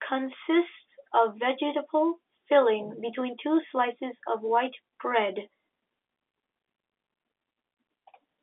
consists of vegetable filling between two slices of white bread.